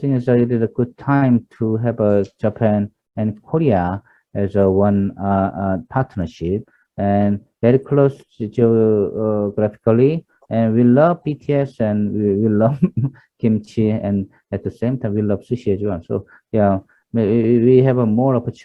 think it's a, it is a good time to have a Japan and Korea as a one uh, uh, partnership and very close geographically. And we love BTS and we, we love kimchi and at the same time we love sushi as well. So yeah, we have a more